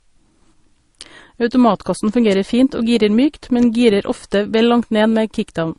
Automatkassen fungerer fint og girer mykt, men girer ofte vel langt ned med kickdown.